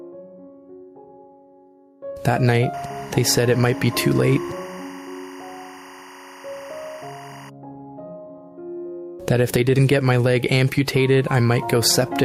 That night, they said it might be too late. That if they didn't get my leg amputated, I might go septic.